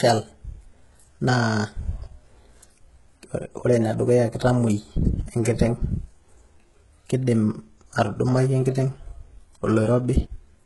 eshal naa, ore ene dukuya naa kitamuioi enkiteng' kidim atudumaki enkiteng oloirobi